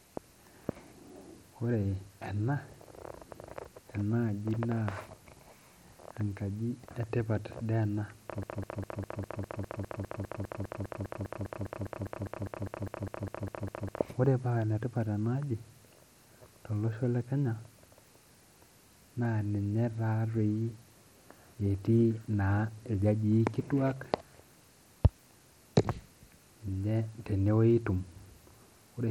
Ore ena, enaaji naa enkaji etipat de ena Ore paa enetipat enaaji tolosho le Kenya, naa ninye tatoi etii naa iljajii kituak, ninye tenewoi itum. Ore